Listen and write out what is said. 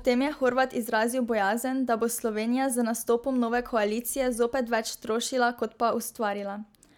tem je Horvat izrazil bojazen, da bo Slovenija z nastopom nove koalicije zopet več trošila kot pa ustvarila.